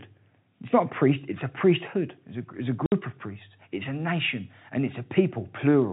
It's not a priest, it's a priesthood. It's a, it's a group of priests, it's a nation, and it's a people, plural.